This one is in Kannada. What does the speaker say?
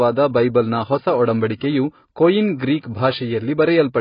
ಬೈಬಲ್ ನ ಹೊಸಒಡಂಬಡಿಕೆಯು ಕೊಯಿನ್ ಗ್ರೀಕ್ ಭಾಷೆಯಲ್ಲಿ ಬರೆಯಲ್ಪಟ್ಟಿದೆ.